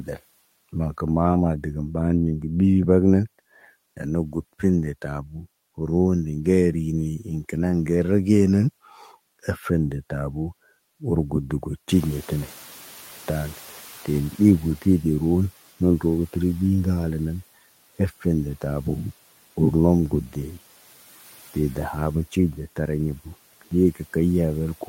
zə. Maakə maama de gim ɓaani kə ɓii vag nen. An na got pinde tabuu, roondi ŋgeeri ni iŋg tenaŋg ŋgeri gə nən, afen de tabu, wor god de got ciŋg ye tene. Taan, teen ɓi goti de roon, nən rogə təri ɓi ŋgale nen, efen de teboo urnom got de. De dahab cii ɟetariɲa pu, hiye kə keya bel